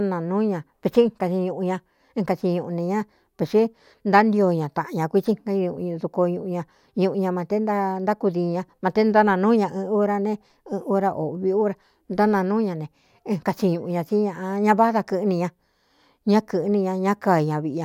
ntánaa núú ña vitsi ñꞌu ñɨn kati ñuꞌu ne ña viti ntántio ña taꞌan ñā kuitsí á duko ñꞌu ña ñuꞌu ña mte nntákudii ña mate ntánaa núu ña ɨɨn ura ne n urá oꞌvi úra ntánaa núu ña ne n katsiñuꞌu ñā tsí ñña váꞌda kɨ̄ꞌɨ́ni ña ñá kɨ̄ꞌɨ nɨ ña ñá ka ña viꞌi ña